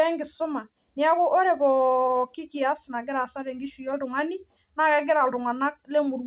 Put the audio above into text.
enkisuma neeku ore pooki kiyas nagira asa tenkishui oltung'ani, naa kegira iltunganak lemurua